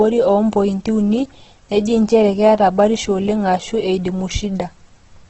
abori oompointi uni neji injere keeta batisho oleng aashu eidimua shida